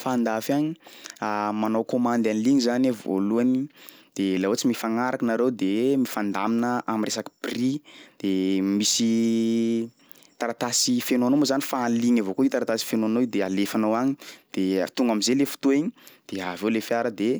lafa an-dafy agny, manao kômandy en ligne zany iha voalohany de laha ohatsy mifagnaraky nareo de mifandamina am'resaky prix de misy taratasy fenoanao moa zany fa en ligne avao koa i taratasy fenoanao io de alefanao agny de tonga am'zay fotoa igny de avy eo le fiara de